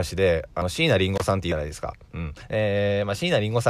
であの椎名林檎さんっていじゃないですか。うん。えー、まあ椎名林檎さ